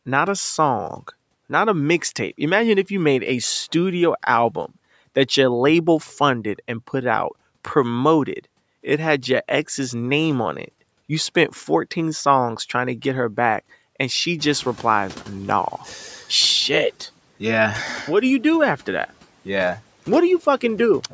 not a song, not a mixtape. Imagine if you made a studio album that your label funded and put out, promoted. It had your ex's name on it. You spent 14 songs trying to get her back, and she just replies, "No, shit." Yeah. What do you do after that? Yeah. What do you fucking do?